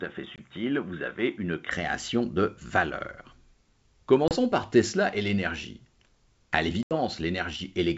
à fait subtile, vous avez une création de valeur. Commençons par Tesla et l'énergie. À l'évidence, l'énergie